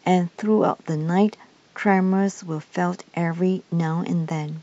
and throughout the night tremors were felt every now and then